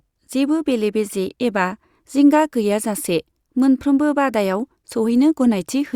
जेबो बेले बेजे एबा जिंगा गैयाजासे मोनफ्रोमबो बादायाव सौहैनो गनायथि